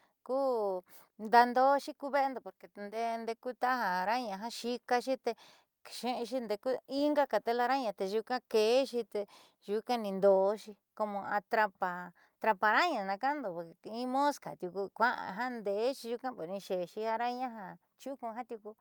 ku ndaa'adooxi ku ve'endo porque nde'eku taja araña jaaxiikaaxi tee xe'exi ndeeku ingaka telaraña tee nyuuka ke'exi te nyuuka niindo'oxi como atraparaña na ka'ando in mosca tiuku kua'a ndeexi nyuuka pero nixe'exixi arañanchu'uko jiaa tiuku